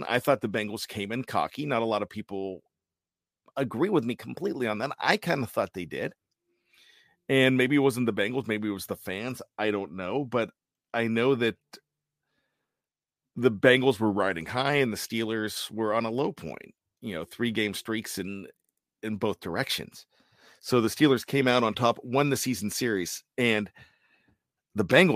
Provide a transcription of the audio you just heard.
I thought the Bengals came in cocky. Not a lot of people agree with me completely on that. I kind of thought they did. And maybe it wasn't the Bengals, maybe it was the fans. I don't know. But I know that the Bengals were riding high and the Steelers were on a low point you know three game streaks in in both directions. So the Steelers came out on top, won the season series, and the Bengals,